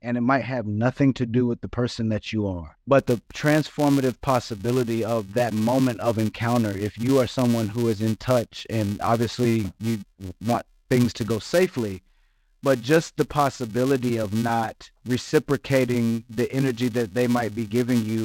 and it might have nothing to do with the person that you are. But the transformative possibility of that moment of encounter, if you are someone who is in touch and obviously you want things to go safely, but just the possibility of not reciprocating the energy that they might be giving you